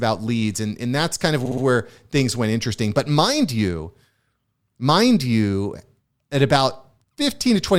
about leads. And, and that's kind of where things went interesting. But mind you, mind you, at about 15 to 20